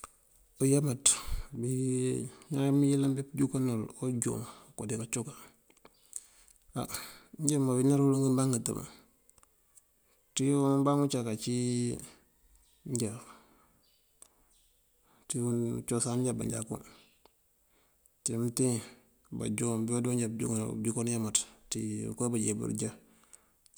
Á uyámaţ bí ñaan yëlan bí kajúkan wël kadujúŋ te wuko dikacoká á njí mawín dul ngëbaŋ ngëtëb. Ţí ubaŋ bëcak ací njá ţí cosan njá manjakú. Ţí mëteen bajon bí bajoonje bëjúkan uyámaţ ţí unko buje budujá